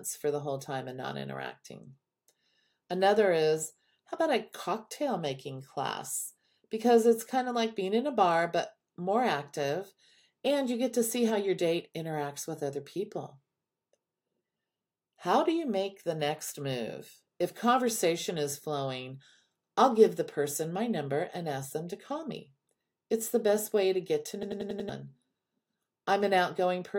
for the whole time and not interacting. Another is how about a cocktail making class? Because it's kind of like being in a bar, but more active, and you get to see how your date interacts with other people. How do you make the next move? If conversation is flowing, I'll give the person my number and ask them to call me. It's the best way to get to know someone. I'm an outgoing